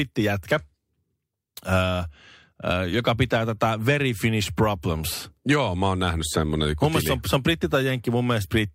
brittijätkä, ää, ää, joka pitää tätä Very Finnish Problems. Joo, mä oon nähnyt semmoinen. Mun mielestä se on, se on britti tai jenki, mun mielestä britti.